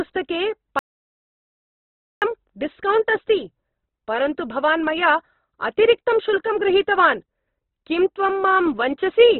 पुस्तके डिस्कौण्ट् अस्ति, परन्तु भवान् मया अतिरिक्तं शुल्कं गृहीतवान्, किं त्वं मां वञ्चसि?